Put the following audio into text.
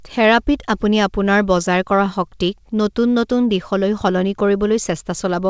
থেৰাপিত আপুনি আপোনাৰ বজাৰ কৰা শক্তিক নতুন নতুন দিশলৈ সলনি কৰিবলৈ চেষ্টা চলাব